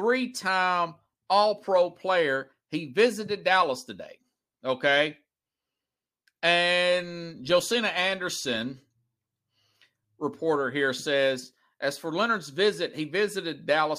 three-time All-Pro player. He visited Dallas today. Okay, and Josina Anderson, reporter here, says, as for Leonard's visit, he visited Dallas